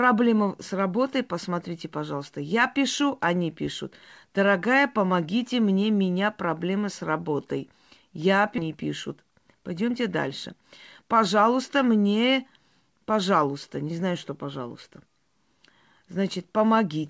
Проблема с работой, посмотрите, пожалуйста. Я пишу, они пишут. Дорогая, помогите мне, меня проблемы с работой. Я они пишут. Пойдемте дальше. Пожалуйста, мне... Пожалуйста, не знаю, что пожалуйста. Значит, помогите